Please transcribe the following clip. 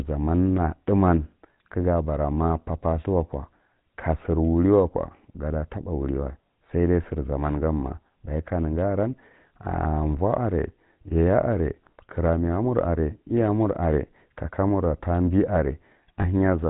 zaman na thum ka ga bara ma parparthu wako kasir wuri wak ga da taba wuriwa, sa de sir zaman ganma dachi kaneghi aran vo are, yaye are, kitra miya are, iya mur are kaka mura tabi are ahenya